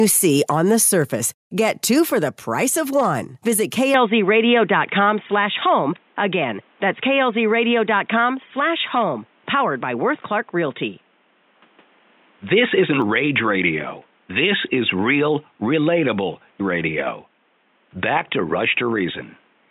you see on the surface. Get two for the price of one. Visit klzradio.com slash home. Again, that's klzradio.com slash home. Powered by Worth Clark Realty. This isn't rage radio. This is real, relatable radio. Back to Rush to Reason.